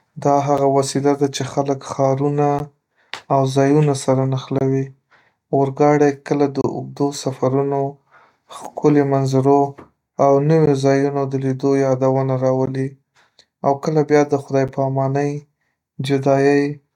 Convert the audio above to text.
دا هغه وسیله ده چې خلک، ښارونه او ځایونه سره نښلوي. اورګاډی کله د اوږدو سفرونو، ښکلي منظرو او نویو ځایونو د لیدو یادونه راولي، او کله بیا د خدای پامانۍ، جدایۍ